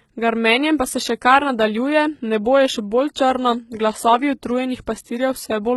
Grmenje pa se še kar nadaljuje, nebo je še bolj črno, glasovi utrujenih pastirjev vse